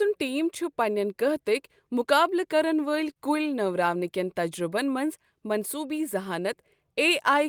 سُنٛد ٹیم چھ پننین قحتٕكۍ مقابلہٕ كرن وٲلۍ كُلۍ نوراونہٕ كین تجرُبن منز مصنوٗیی ذحانت اے آیہ